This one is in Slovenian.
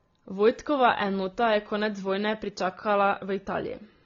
Vojtkova enota je konec vojne pričakala v Italiji.